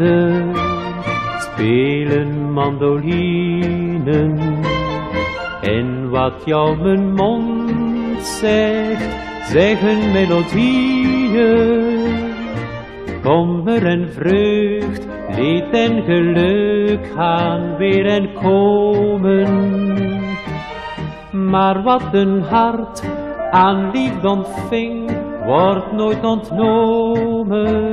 spelen mandolinen. En wat jou mijn mond zegt, zeggen melodieën. Kommer en vreugd, leed en geluk gaan weer en komen. Maar wat een hart aan liefde ontving, wordt nooit ontnomen.